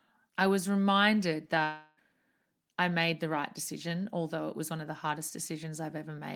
I was reminded that I made the right decision, although it was one of the hardest decisions I've ever made,